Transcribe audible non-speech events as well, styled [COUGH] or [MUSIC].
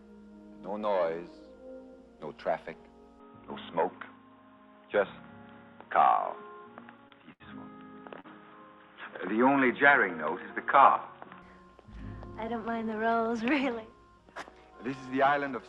No noise, no traffic, no smoke, just calm, peaceful. The only jarring note is the car. I don't mind the rolls, [LAUGHS] really. This is the island of